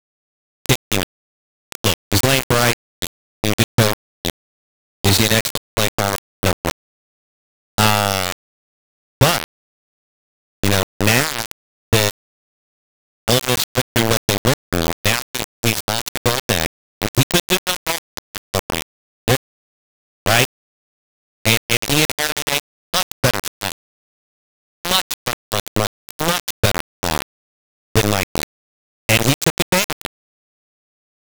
you know, it, it, look, is Lane Bright? Yes. Is he a good coach? Yes. Is he an excellent play caller? No question. Um, but you know, now that Ole Miss went through what they went through, now he he's lost a golden egg. I mean, he could do no wrong the first couple of years. Yeah. Right? And and he inherited a much better squad. Much, much, much, much, much better squad than Mike Leach. And he took advantage of it.